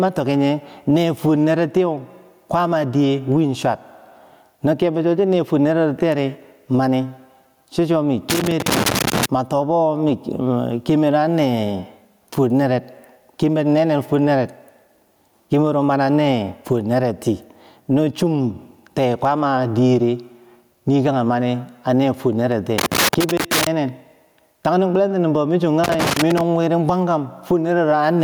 matoki yeah nea fuwor nerer tiyeh kwaama diyeh win sward nokebo cho chi ne fuwor nerero tiye ri in mani, cho cho min kemer ma toh bo mik hir kemer an neh fuwornerer kemer neni fuwor nereh, kemero mana neh fuwor nerek ti no chum tea kwa ma diyeh ri yikageh mani, aneh fuwor nerek tiyeh kemer neni tagnim kulenembo min choga ge min no wi ri bwangam, fuwor nereu an